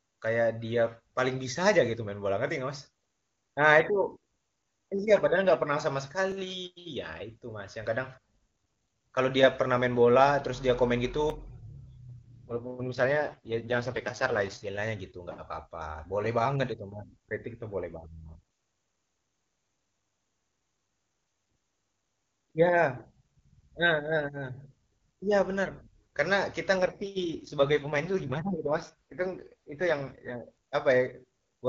kayak dia paling bisa aja gitu main bola, ngerti nggak, Mas? Nah, itu iya padahal nggak pernah sama sekali. Ya, itu Mas. Yang kadang kalau dia pernah main bola terus dia komen gitu, walaupun misalnya ya jangan sampai kasar lah istilahnya gitu, nggak apa-apa. Boleh banget itu, Mas. Kritik itu boleh banget. Ya, Nah, iya benar. Karena kita ngerti sebagai pemain itu gimana gitu Mas. Itu itu yang yang apa ya?